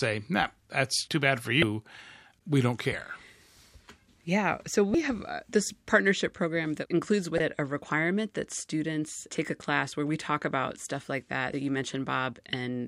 say, nah, that's too bad for you. We don't care. Yeah. So we have uh, this partnership program that includes with it a requirement that students take a class where we talk about stuff like that that you mentioned, Bob. And